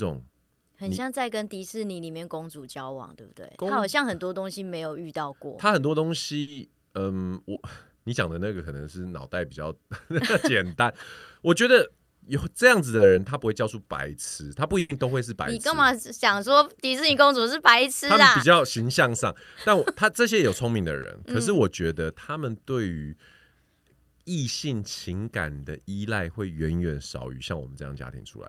种。很像在跟迪士尼里面公主交往，对不对？她好像很多东西没有遇到过。她很多东西，嗯，我你讲的那个可能是脑袋比较 简单。我觉得有这样子的人，他不会叫出白痴，他不一定都会是白。痴。你干嘛想说迪士尼公主是白痴啊？比较形象上，但他这些有聪明的人，可是我觉得他们对于。异性情感的依赖会远远少于像我们这样家庭出来